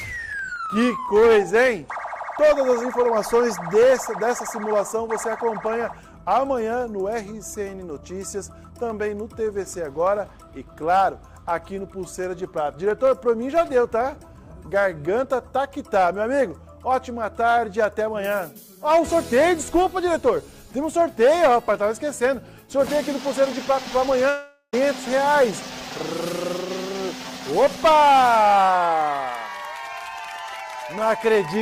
que coisa, hein? Todas as informações dessa dessa simulação você acompanha amanhã no RCN Notícias, também no TVC Agora e, claro, aqui no Pulseira de Prata. Diretor, pra mim já deu, tá? Garganta tá que tá, meu amigo. Ótima tarde e até amanhã. Ah, um sorteio, desculpa, diretor. Tem um sorteio, rapaz, tava esquecendo. Sorteio aqui do Pulseiro de Pato para amanhã, 500 reais. Opa! Não acredito!